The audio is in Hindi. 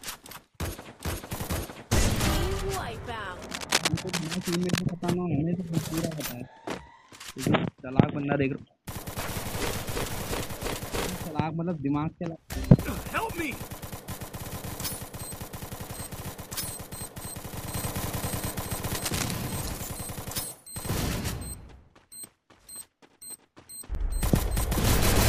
टीम में पता ना होने तो पूरा पता है चलाक बंदा देख रहा हूँ दिमाग मतलब दिमाग चला